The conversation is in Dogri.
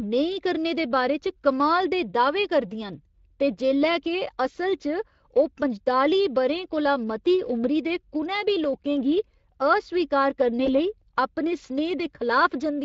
नेईं करने दे बारे च कमाल दे दाह्वे करदियां न ते जेल्लै के असल च, ओह् पंजताली ब'रें कोला मती उमरी दे कु'नै बी लोकें गी अस्वीकार करने लेई अपने सनेहे दे खलाफ